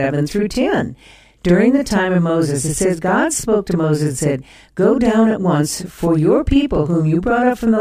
through 10. During the time of Moses, it says, God spoke to Moses and said, Go down at once, for your people, whom you brought up from the